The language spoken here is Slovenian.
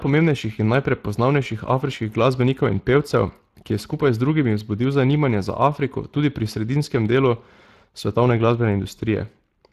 najpomembnejših in najprepoznavnejših afriških glasbenikov in pevcev, ki je skupaj z drugimi vzbudil zanimanje za Afriko tudi pri sredinskem delu svetovne glasbene industrije.